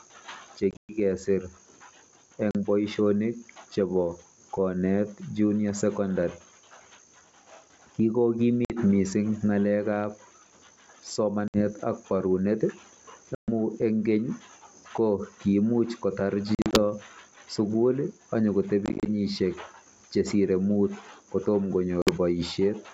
chekikesir eng boisiet nebo konet juniour secondary. Kikokimit mising ng'alekab somanet ak barunet amu eng keny ko kiimuch kotar chito sukul anyokotebi kenyisiek chesire mut kotom konyor boisiet.